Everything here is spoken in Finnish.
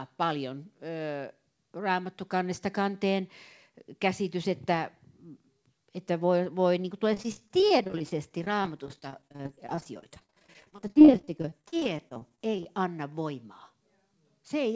paljon. Öö, raamattukannesta kanteen käsitys, että, että voi, voi niin tulla siis tiedollisesti raamatusta asioita. Mutta tiedättekö, tieto ei anna voimaa. Se ei